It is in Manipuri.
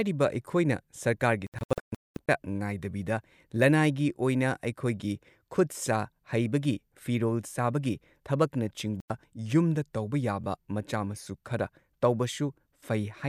ꯍꯥꯏꯔꯤꯕ ꯑꯩꯈꯣꯏꯅ ꯁꯔꯀꯥꯔꯒꯤ ꯊꯕꯛ ꯉꯥꯛꯇ ꯉꯥꯏꯗꯕꯤꯗ ꯂꯅꯥꯏꯒꯤ ꯑꯣꯏꯅ ꯑꯩꯈꯣꯏꯒꯤ ꯈꯨꯠ ꯁꯥ ꯍꯩꯕꯒꯤ ꯐꯤꯔꯣꯜ ꯁꯥꯕꯒꯤ ꯊꯕꯛꯅꯆꯤꯡꯕ ꯌꯨꯝꯗ ꯇꯧꯕ ꯌꯥꯕ ꯃꯆꯥ ꯃꯁꯨ ꯈꯔ ꯇꯧꯕꯁꯨ ꯐꯩ